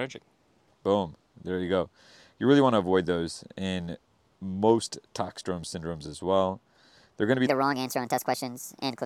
Boom. There you go. You really want to avoid those in most toxidrome syndromes as well. They're going to be the wrong answer on test questions and clinical